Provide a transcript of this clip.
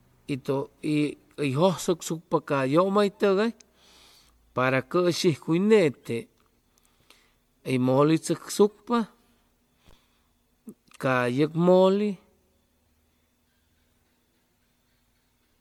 y jʉsʉsucpa ca yʉmaytʉgay para cʉshijcuy nete, hʉy mole tzʉcsucpa ca yʉg moli